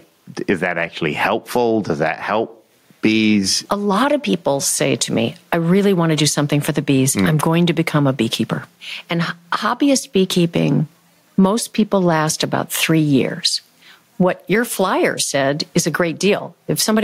is that actually helpful? Does that help bees? A lot of people say to me, I really want to do something for the bees. Mm. I'm going to become a beekeeper. And hobbyist beekeeping, most people last about three years. What your flyer said is a great deal. If somebody